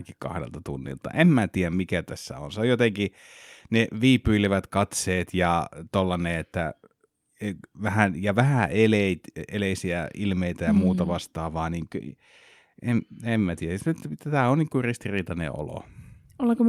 kahdelta tunnilta. En mä tiedä mikä tässä on. Se on jotenkin ne viipyilevät katseet ja tollanne, että e, vähän, ja vähän eleit, eleisiä ilmeitä ja muuta mm. vastaavaa. Niin, en, en mä tiedä. Tämä on niin kuin ristiriitainen olo. Ollaanko